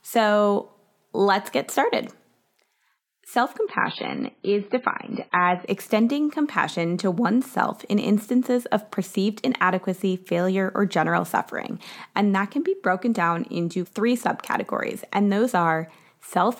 So, let's get started. Self compassion is defined as extending compassion to oneself in instances of perceived inadequacy, failure, or general suffering. And that can be broken down into three subcategories, and those are self